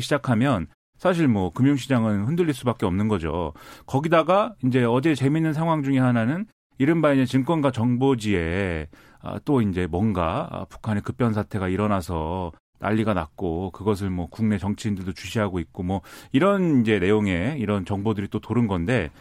시작하면 사실 뭐 금융시장은 흔들릴 수밖에 없는 거죠. 거기다가 이제 어제 재밌는 상황 중에 하나는 이른바 이제 증권가 정보지에 아, 또 이제 뭔가 아, 북한의 급변 사태가 일어나서 난리가 났고 그것을 뭐 국내 정치인들도 주시하고 있고 뭐 이런 이제 내용의 이런 정보들이 또 도른 건데